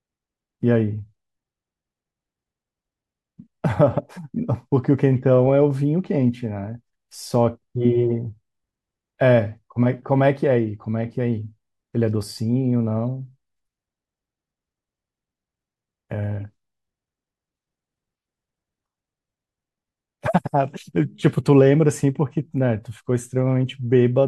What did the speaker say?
e aí? Porque o quentão é o vinho quente, né? Só que... É, como é, como é que é aí? Como é que é aí? Ele é docinho, não? É. Ah, Tipo, tu lembra, assim, porque, né? Tu ficou extremamente bêbada